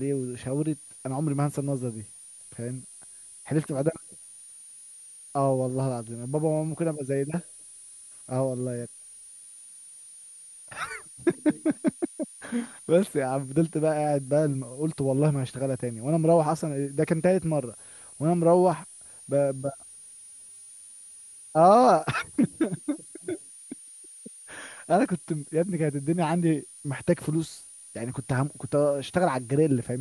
وشاورت أنا عمري ما هنسى النظرة دي فاهم حلفت بعدها اه والله العظيم بابا وماما ممكن ابقى زي ده اه والله يا ابني. بس يا عم فضلت بقى قاعد بقى الم- قلت والله ما هشتغلها تاني وانا مروح اصلا ده كان تالت مرة وانا مروح ب... ب... اه انا كنت م- يا ابني كانت الدنيا عندي محتاج فلوس يعني كنت هم... كنت اشتغل على الجريل فاهم